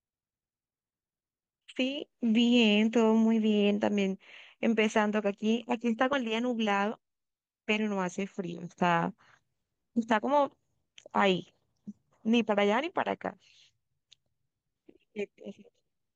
Sí, bien, todo muy bien también. Empezando que aquí, aquí está como el día nublado, pero no hace frío, está, está como ahí, ni para allá ni para acá. Eh, eh,